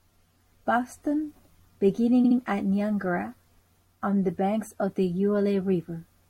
Buxton, beginning at Niangara on the banks of the Uele River.